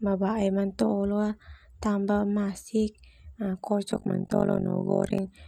mabae mantolo, tambah masik, kocok mantolo no goreng